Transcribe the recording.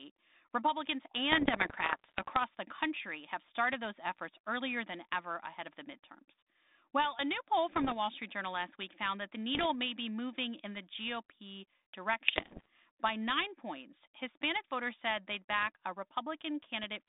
Republicans and Democrats across the country have started those efforts earlier than ever ahead of the midterms. Well, a new poll from the Wall Street Journal last week found that the needle may be moving in the GOP direction. By nine points, Hispanic voters said they'd back a Republican candidate